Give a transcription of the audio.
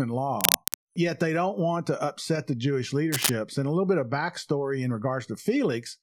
law. Yet they don't want to upset the Jewish leaderships. And a little bit of backstory in regards to Felix